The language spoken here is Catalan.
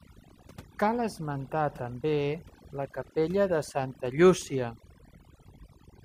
Cal esmentar també la capella de Santa Llúcia.